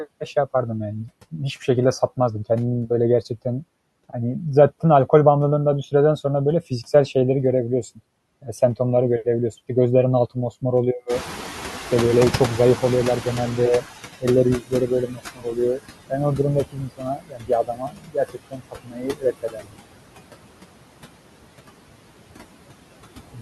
şey yapardım yani. Hiçbir şekilde satmazdım. Kendimi böyle gerçekten hani zaten alkol bağımlılığında bir süreden sonra böyle fiziksel şeyleri görebiliyorsun. E, semptomları görebiliyorsun. İşte gözlerin altı mosmor oluyor. İşte böyle çok zayıf oluyorlar genelde. Elleri yüzleri böyle mosmor oluyor. Ben o durumdaki bir insana ya bir adama gerçekten satmayı reddederdim.